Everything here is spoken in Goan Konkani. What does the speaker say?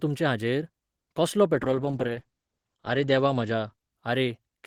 तुमचे हाचेर? कसलो पेट्रोल पंप रे. आरे देवा म्हाज्या, आरे,